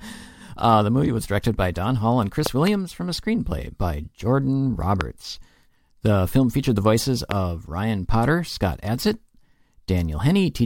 uh, the movie was directed by Don Hall and Chris Williams from a screenplay by Jordan Roberts. The film featured the voices of Ryan Potter, Scott Adsit, Daniel Henney,